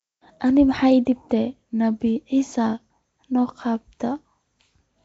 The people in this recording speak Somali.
Ano maxa ii dambta nabii Issa soqabto.